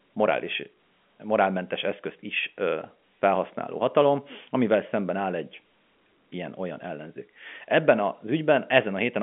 morális, morálmentes eszközt is felhasználó hatalom, amivel szemben áll egy ilyen-olyan ellenzék. Ebben az ügyben, ezen a héten